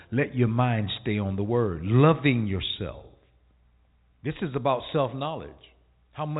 let your mind stay on the word, loving yourself. This is about self knowledge. How